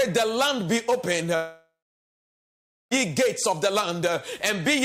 the land be opened. ye gates of the land, and be